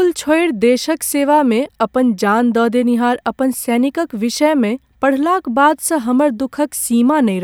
छोड़ि, देशक सेवामे अपन जान दऽ देनिहार अपन सैनिकक विषयमे पढ़लाक बादसँ हमर दुखक सीमा नहि